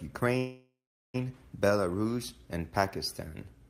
Ukraine, Belarus and Pakistan.